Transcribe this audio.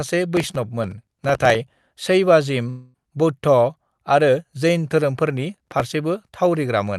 सासे वैष्णवमोन, नाथाय शैवाजिम, बौद्ध आरो जैन धोरोमफोरनि फारसेबो थावरिग्रामोन।"